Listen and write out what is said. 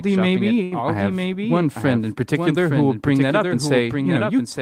shopping at Aldi maybe. I have one friend in particular who will bring that up and say, you know, you